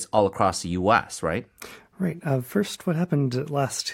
all across the U.S., right? Right. Uh, first, what happened last